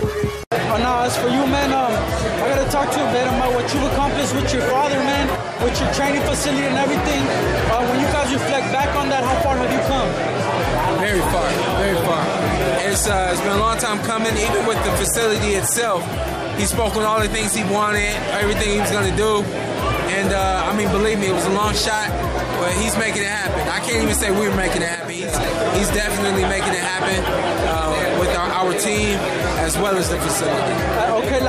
Oh, no, as for you, man, um, I gotta talk to you a bit about what you've accomplished with your father, man, with your training facility and everything. Uh, when you guys reflect back on that, how far have you come? Very far, very far. It's, uh, it's been a long time coming, even with the facility itself. He spoke on all the things he wanted, everything he was gonna do. And uh, I mean, believe me, it was a long shot, but he's making it happen. I can't even say we are making it happen. He's he's definitely making it happen uh, with our, our, team as well as the facility. Uh, okay,